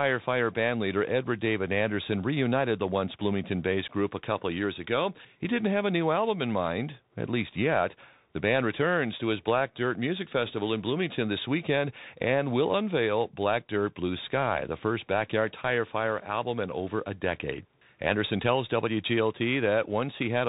Tire Fire band leader Edward David Anderson reunited the once Bloomington based group a couple years ago, he didn't have a new album in mind, at least yet. The band returns to his Black Dirt Music Festival in Bloomington this weekend and will unveil Black Dirt Blue Sky, the first Backyard Tire Fire album in over a decade. Anderson tells WGLT that once he had